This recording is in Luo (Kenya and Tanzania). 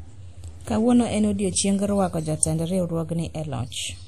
kawuono en odiochieng' rwako jotend riwruogni e loch